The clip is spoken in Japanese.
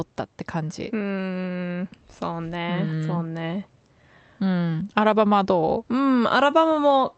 ったって感じうんそうね、うん、そうねうんアラバマどううんアラバマも